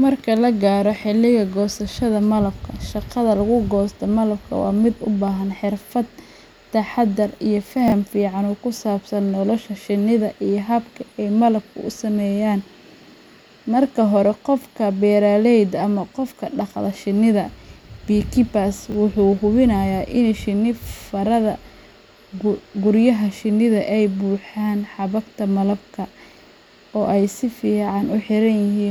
Marka la gaaro xilligii goosashada malabka, shaqada lagu goosto malabka waa mid u baahan xirfad, taxaddar, iyo faham fiican oo ku saabsan nolosha shinnida iyo habka ay malabka u sameeyaan. Marka hore, qofka beeralayda ah ama qofka dhaqda shinnida beekeeper wuxuu hubiyaa in shinni farada guryaha shinnida ay buuxiyeen xabagta malabka (honeycombs) oo ay si fiican u xiran yihiin